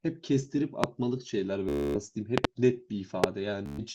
hep kestirip atmalık şeyler nasıl diyeyim hep net bir ifade yani hiç